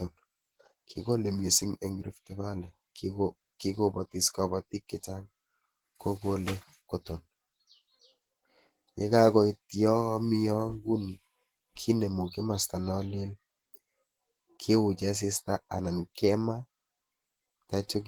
kikolee missing en Riftvalley kikobatis kabatiik chechaang ko kole Kobel ye kakobiit yaan Mii kinemuu komostaa naan leel keujii asista anan kemaa ak yeityaa